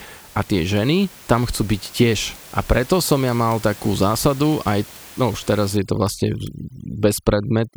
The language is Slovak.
a tie ženy tam chcú byť tiež. A preto som ja mal takú zásadu aj no už teraz je to vlastne bezpredmetné,